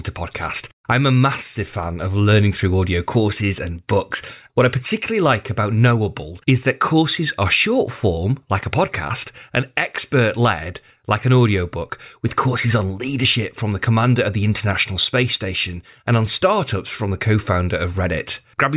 to podcast. I'm a massive fan of learning through audio courses and books. What I particularly like about Knowable is that courses are short form, like a podcast, and expert led, like an audiobook, with courses on leadership from the commander of the International Space Station and on startups from the co founder of Reddit. Grab